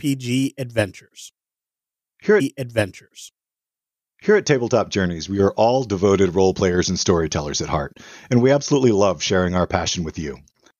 RPG adventures. Here at Tabletop Journeys, we are all devoted role players and storytellers at heart, and we absolutely love sharing our passion with you.